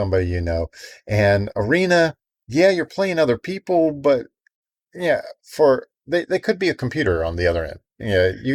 somebody you know. And Arena, yeah, you're playing other people, but yeah, for they, they could be a computer on the other end. Yeah, you,